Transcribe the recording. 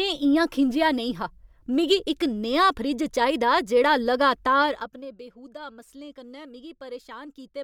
इ'यां खिंझेआ नेईं हा। मिगी इक नेहा फ्रिज चाहिदा जेह्ड़ा लगातार अपने बेहूदा मसलें कन्नै मिगी परेशान कीते